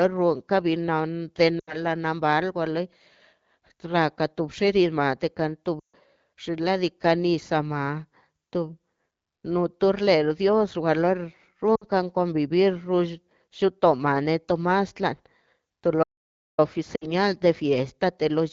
bol ka bil nan ka bi na nal ambai loi traka to bxe ni la nakan kanto bxin ladikan bin bisama to no tob lei dios war loi ronkan convivir xoto ma neto maztlan tor loi lo fiesta señal de fiesta te lo